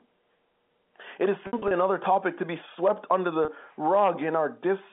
It is simply another topic to be swept under the rug in our, dis,